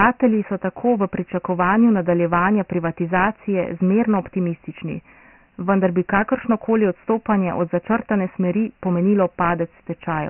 Vlagatelji so tako v pričakovanju nadaljevanja privatizacije zmerno optimistični, vendar bi kakršno koli odstopanje od začrtane smeri pomenilo padec tečajev.